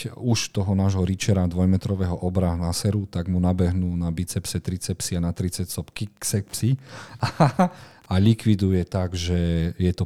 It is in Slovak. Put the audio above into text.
už toho nášho Richera dvojmetrového obra seru, tak mu nabehnú na bicepse, tricepsy a na tricepsop kicksepsy. a likviduje tak, že je to